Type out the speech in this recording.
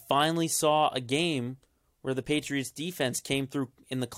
finally saw a game where the Patriots defense came through in the